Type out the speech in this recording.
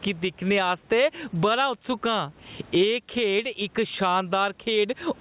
गी दिक्खने आस्तै बड़ा उत्सुक आं! एह् खेढ इक शानदार खेढ